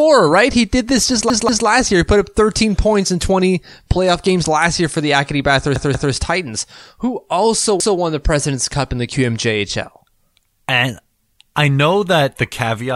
before, right? He did this just last year. He put up 13 points in 20 playoff games last year for the Acadie Bathurst Titans, who also won the President's Cup in the QMJHL. And I know that the caveat,